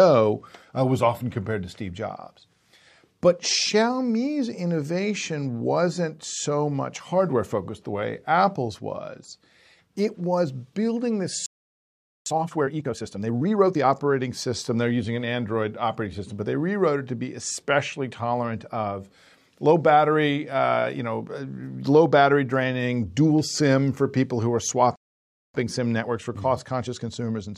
uh, was often compared to Steve Jobs. But Xiaomi's innovation wasn't so much hardware focused the way Apple's was. It was building this software ecosystem. They rewrote the operating system. They're using an Android operating system, but they rewrote it to be especially tolerant of low battery, uh, you know, uh, low battery draining, dual SIM for people who are swapping SIM networks for mm-hmm. cost conscious consumers and